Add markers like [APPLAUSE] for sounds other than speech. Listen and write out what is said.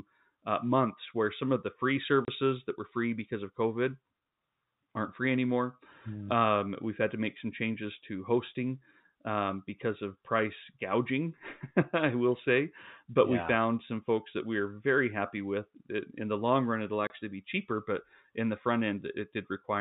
uh, months, where some of the free services that were free because of COVID aren't free anymore. Mm. Um, we've had to make some changes to hosting um, because of price gouging, [LAUGHS] I will say. But yeah. we found some folks that we are very happy with. It, in the long run, it'll actually be cheaper, but in the front end, it did require